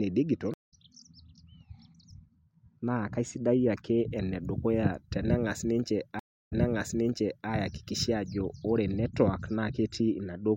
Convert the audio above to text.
e digital naa kaisidai ake ene dukuya , tenengas ninche ayakikisha ajo ore network naa ketii inaduo